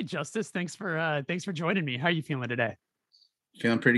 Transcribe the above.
Justice, thanks for uh, thanks for joining me. How are you feeling today? Feeling pretty